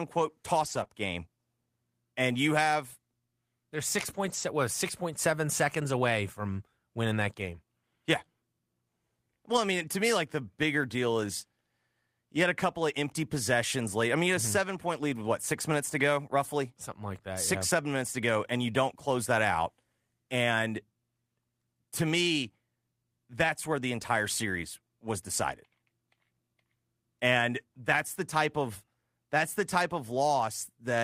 unquote toss up game and you have. They're 6.7 seconds away from winning that game. Yeah. Well, I mean, to me, like, the bigger deal is you had a couple of empty possessions late. I mean, you had a mm-hmm. seven point lead with what, six minutes to go, roughly? Something like that. Six, yeah. seven minutes to go, and you don't close that out. And to me, that's where the entire series was decided. And that's the type of that's the type of loss that